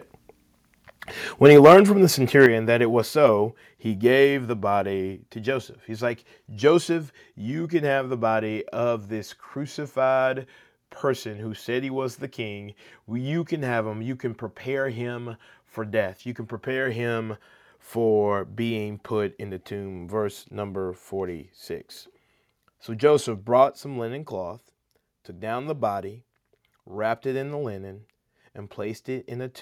When he learned from the centurion that it was so, he gave the body to Joseph. He's like, Joseph, you can have the body of this crucified person who said he was the king. You can have him. You can prepare him for death. You can prepare him for being put in the tomb. Verse number 46. So Joseph brought some linen cloth, took down the body, wrapped it in the linen, and placed it in a